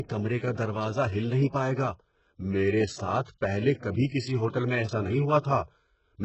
کمرے کا دروازہ ہل نہیں پائے گا! میرے ساتھ پہلے کبھی کسی ہوٹل میں ایسا نہیں ہوا تھا۔